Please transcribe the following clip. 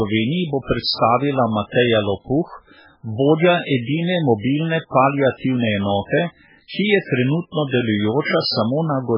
Sloveniji bo predstavila Mateja Lopuh, vodja edine mobilne paliativne enote, ki je trenutno delujoča samo na